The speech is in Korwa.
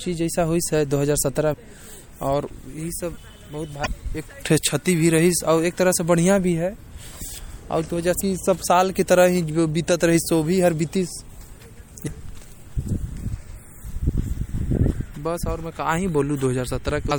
लेकिन एक तरीका से बड़िया भी होगईस।